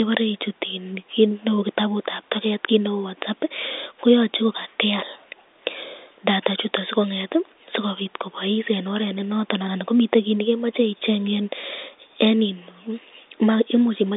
,ichuten kit neu kitabutab tocket anan ko Whatsapp koyache kokeal [ cs]data chuton sikonget kobais eng oret NE noton anan komiten kit nekemache .